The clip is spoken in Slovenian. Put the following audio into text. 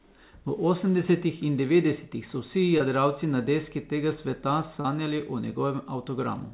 V osemdesetih in devetdesetih so vsi jadralci na deski tega sveta sanjali o njegovem avtogramu.